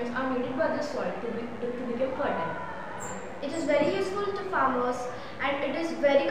are needed by the soil to, be, to, to become fertile. It is very useful to farmers and it is very